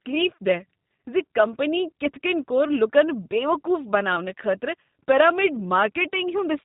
تکلیف دہ ز کمپنی کتھ کٔنۍ کوٚر لوٗکن بےٚ وقوٗف بناونہٕ خٲطرٕ پیرامڈ مارکیٹنگ ہنٛد